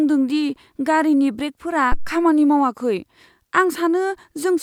बुंदों दि गारिनि ब्रेकफोरा खामानि मावाखै। आं सानो जों